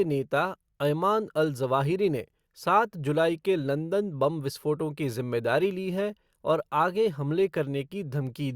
नेता Ayman al Zawahiri ने सात जुलाई के लंदन बम विस्फोटों की जिम्मेदारी ली है और आगे हमले करने की धमकी